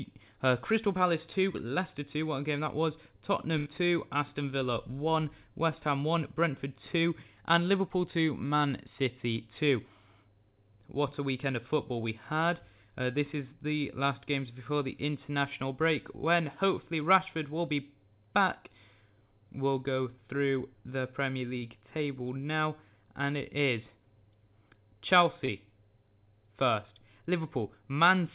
Uh, Crystal Palace 2, Leicester 2, what a game that was. Tottenham 2, Aston Villa 1, West Ham 1, Brentford 2, and Liverpool 2, Man City 2. What a weekend of football we had. Uh, this is the last games before the international break when hopefully Rashford will be back. We'll go through the Premier League table now, and it is Chelsea first. Liverpool, Man